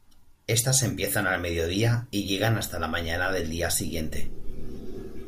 Estas empiezan al mediodía y llegan hasta la mañana del día siguiente.